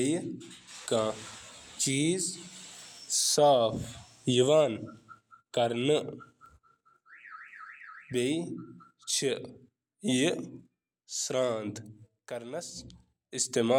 خٲطرٕ استعمال چھِ یِوان